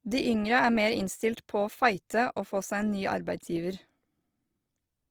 De yngre er mer innstilt på å fighte og få seg en ny arbeidsgiver.